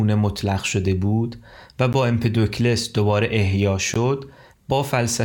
مطلق شده بود و با امپدوکلس دوباره احیا شد با فلسفه